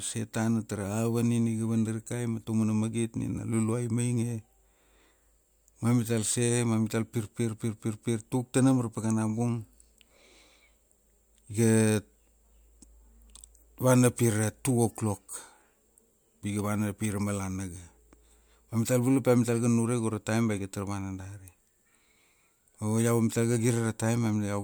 share tana tara ava nina iga vanarikai ma taumana magit nina a Luluai i mainge, ma mital share, ma mital pirpir pirpir pirpir tuk tanam ra pakanabung iga vana pira two o'clock. Pi ga vana pira malana ga. Amital vuna pa mital ga nunure go ra time ba iga tar vana dari. Io amital ga gire ra taim iau